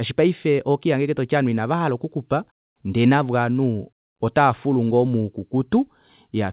shaashi paife ohokelihanga ashike toti ovanhu inavahala okukupa ndee navo ovanhu otavafulu ngoo moukukutu iya